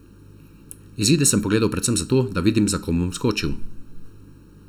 Izide sem pogledal predvsem zato, da vidim, za kom bom skočil.